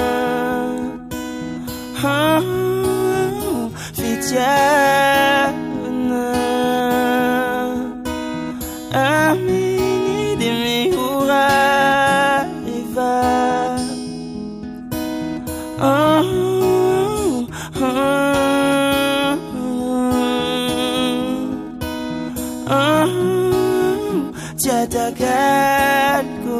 피자브나 아미 miss dagatko